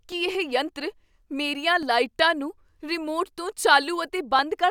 ਕੀ ਇਹ ਯੰਤਰ ਮੇਰੀਆਂ ਲਾਈਟਾਂ ਨੂੰ ਰਿਮੋਟ ਤੋਂ ਚਾਲੂ ਅਤੇ ਬੰਦ ਕਰ